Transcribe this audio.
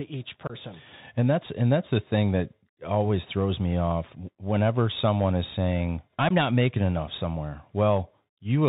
to each person. And that's and that's the thing that always throws me off whenever someone is saying, "I'm not making enough somewhere." Well, you